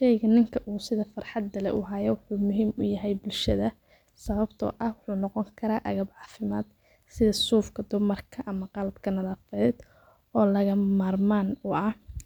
sheega ninka uu sa farxad dala uhayu muhiim u yaahay bulshada sabtoo ah wuxuu noqon karaa gab caafimaad sida suufka dhumarkaa ama qalabka nadaafadood oo laga maarmaan waca